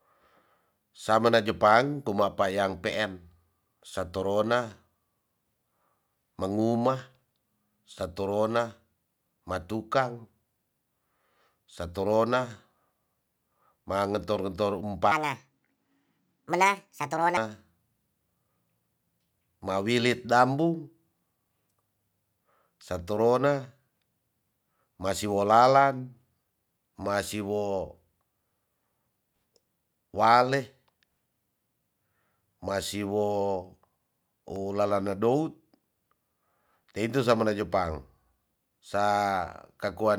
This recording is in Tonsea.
samena jepang kuma payang peen satorona ma nguma satorona ma tukang sa torona ma ngetor ngetor umpanga mena satorona mawilit dambu g satorona ma siwo lalan ma siwo wale ma siwo ulala nadout teintu samena jepang sa kakeunera